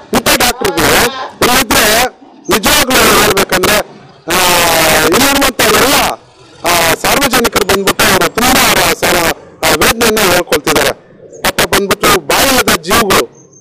ಇಂಥ ಡಾಕ್ಟರ್ಗಳು ಇಲ್ಲಿದ್ರೆ ನಿಜವಾಗ್ಲೂ ಹೇಳ್ಬೇಕಂದ್ರೆ ಇಲ್ಲಿರುವಂಥ ಎಲ್ಲ ಸಾರ್ವಜನಿಕರು ಬಂದ್ಬಿಟ್ಟು ಅವರು ತುಂಬ ಅವರ ಸ ವೇದನೆಯನ್ನು ಹೇಳ್ಕೊಳ್ತಿದ್ದಾರೆ ಪಾಪ ಬಂದ್ಬಿಟ್ಟು ಬಾಯಿಲ್ಲದ ಜೀವಗಳು